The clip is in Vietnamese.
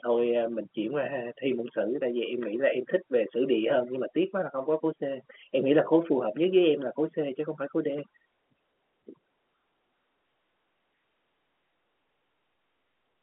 thôi ờ, mình chuyển qua thi môn sử tại vì em nghĩ là em thích về sử địa hơn nhưng mà tiếc quá là không có khối C em nghĩ là khối phù hợp nhất với em là khối C chứ không phải khối D